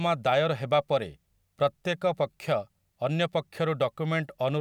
ଦାୟର ହେବା ପରେ, ପ୍ରତ୍ୟେକ ପକ୍ଷ ଅନ୍ୟ ପକ୍ଷରୁ ଡକୁମେଣ୍ଟ